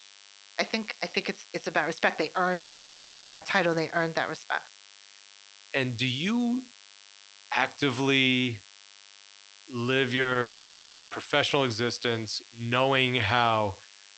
I think I think it's it's about respect. They earned title. They earned that respect. And do you actively live your professional existence knowing how